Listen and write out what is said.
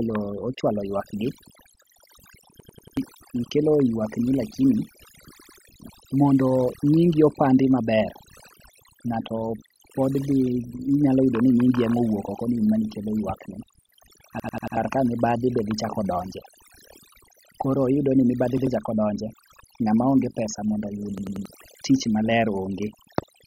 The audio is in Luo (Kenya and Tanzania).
ochwalo ywak gi, ikelo ywakni lakini mondo nyingi opandi maber, ng'ato pod dhi, inyalo yudo ni nyingi ema owuok oko, ni in ema nikelo ywakni, alafu kar ka mibadhi be dhi chako donje, koro iyudoni mibadhi kochako donje, ng'ama onge pesa mondo oyud tich maler onge.